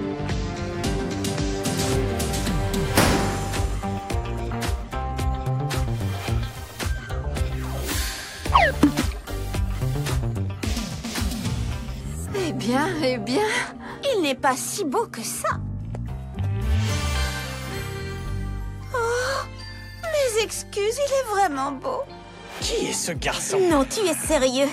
Eh bien, eh bien... Il n'est pas si beau que ça. Oh, mes excuses, il est vraiment beau. Qui est ce garçon Non, tu es sérieux.